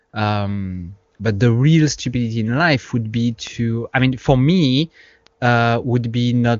Um, but the real stupidity in life would be to, I mean, for me, uh, would be not